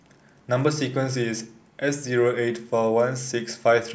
number sequence is S zero eight four one six five three